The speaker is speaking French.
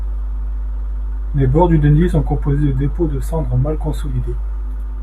Les bords du Dendi sont composés de dépôts de cendre mal consolidés.